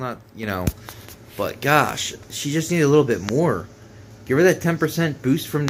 not, you know, but gosh, she just needed a little bit more. Give her that 10% boost from